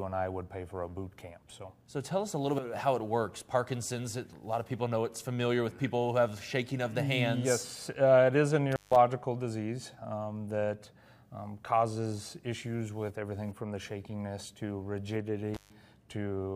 and I would pay for a boot camp. So, so tell us a little bit how it works. Parkinson's, it, a lot of people know it's familiar with people who have shaking of the mm, hands. Yes, uh, it is a neurological disease um, that um, causes issues with everything from the shakiness to rigidity to